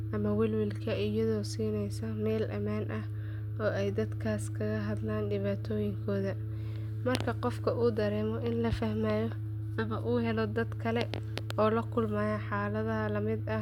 ama welwelka iyadoo siinaysa meel ammaan ah oo ay dadkaas kaga hadlaan dhibaatooyinkooda. Marka qof uu dareemo in la fahmayo ama uu helo dad kale oo la kulmaya xaalad la mid